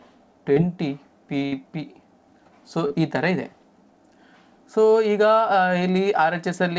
twenty P P so ಈ ಥರ ಇದೆ ಸೊ ಈಗ ಇಲ್ಲಿ ಆರ್ ಎಚ್ ಎಸ್ ಅಲ್ಲಿ